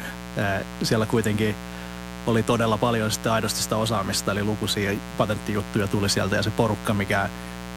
Siellä kuitenkin oli todella paljon sitten aidosti sitä osaamista, eli lukuisia patenttijuttuja tuli sieltä ja se porukka, mikä